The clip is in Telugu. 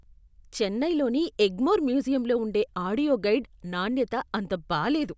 చెన్నైలోని ఎగ్మోర్ మ్యూజియంలో ఉండే ఆడియో గైడ్ నాణ్యత అంత బాలేదు.